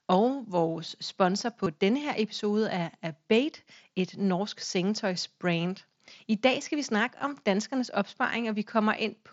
Og vores sponsor på denne her episode er Abate, et norsk sengetøjsbrand. brand. I dag skal vi snakke om danskernes opsparing, og vi kommer ind